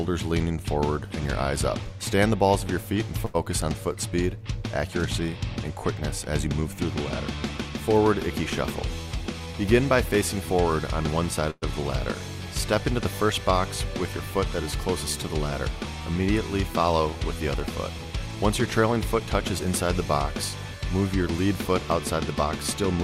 shoulders leaning forward, and your eyes up. Stand the balls of your feet and focus on foot speed, accuracy, and quickness as you move through the ladder. Forward Icky Shuffle. Begin by facing forward on one side of the ladder. Step into the first box with your foot that is closest to the ladder. Immediately follow with the other foot. Once your trailing foot touches inside the box, move your lead foot outside the box, still